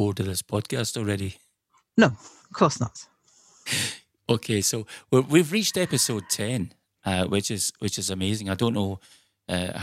bored of this podcast already. No, of course not. Okay, so we've reached episode ten, uh, which is which is amazing. I don't know uh,